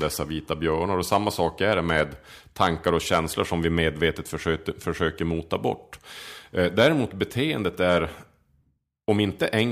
dessa vita björnar. Och samma sak är det med tankar och känslor som vi medvetet försöker, försöker mota bort. Eh, däremot beteendet är, om inte